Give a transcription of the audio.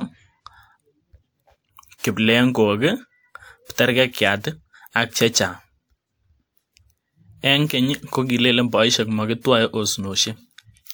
kiplekok, terkekiat ak chechang, eng Keny kokilelen boishek mokitwoe osnosiek